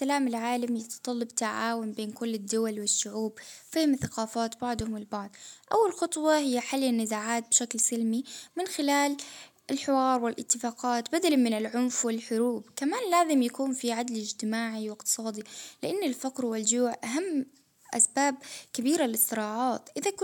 السلام العالمي يتطلب تعاون بين كل الدول والشعوب، فهم ثقافات بعضهم البعض، أول خطوة هي حل النزاعات بشكل سلمي، من خلال الحوار والإتفاقات، بدلا من العنف والحروب، كمان لازم يكون في عدل إجتماعي والإقتصادي، لإن الفقر والجوع أهم أسباب كبيرة للصراعات، إذا كل